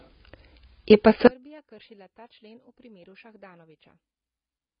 Je pa Srbija kršila ta člen v primeru Šahdanovića.